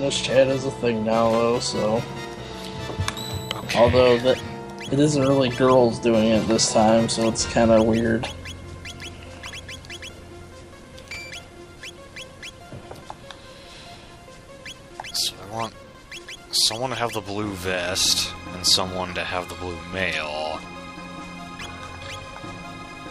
Luna's chat is a thing now, though, so. Although that it isn't really girls doing it this time, so it's kind of weird. So I want someone to have the blue vest and someone to have the blue mail.